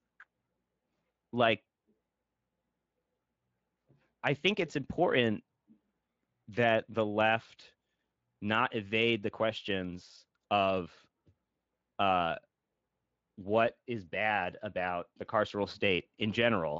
like, I think it's important that the left not evade the questions of uh, what is bad about the carceral state in general.